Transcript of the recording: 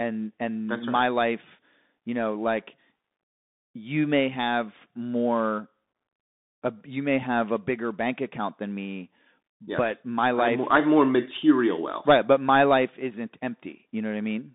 and and that's my life, you know, like you may have more a, you may have a bigger bank account than me, yes. but my life I have, more, I have, more, material wealth. Right, but my life isn't empty. You know what I mean?